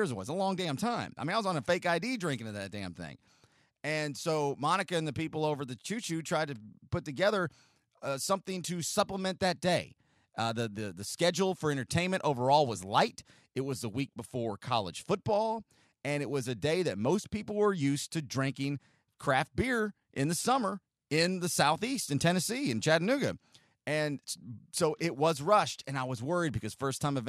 years it was. A long damn time. I mean, I was on a fake ID drinking of that damn thing. And so Monica and the people over the Choo Choo tried to put together uh, something to supplement that day. Uh, the, the the schedule for entertainment overall was light. It was the week before college football, and it was a day that most people were used to drinking craft beer in the summer in the southeast in Tennessee in Chattanooga. And so it was rushed, and I was worried because first time